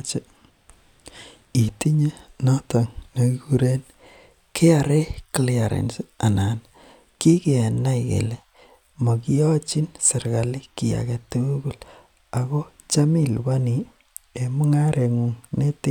itinye noton nekikuren kra clearence anan kikenai kele mokiyochin serkali kii agetugul ako cham iliponi en mungarengung ne